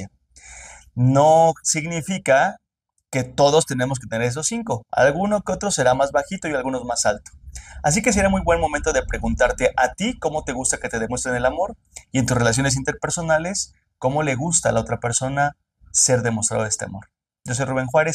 No significa que todos tenemos que tener esos cinco. Alguno que otro será más bajito y algunos más alto. Así que sería muy buen momento de preguntarte a ti cómo te gusta que te demuestren el amor y en tus relaciones interpersonales, cómo le gusta a la otra persona ser demostrado este amor. Yo soy Rubén Juárez,